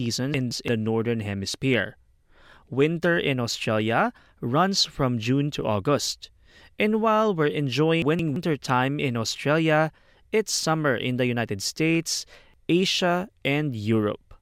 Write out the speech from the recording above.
seasons in the Northern Hemisphere. Winter in Australia runs from June to August. And while we're enjoying winter time in Australia, it's summer in the United States, Asia, and Europe.